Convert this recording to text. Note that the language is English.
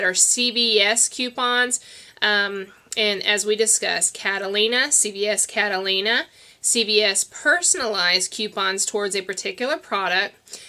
are CVS coupons. Um, and as we discussed, Catalina, CVS Catalina, CVS personalized coupons towards a particular product,